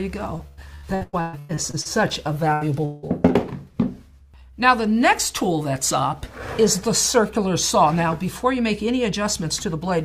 you go. That's why this is such a valuable tool. Now the next tool that's up is the circular saw. Now before you make any adjustments to the blade,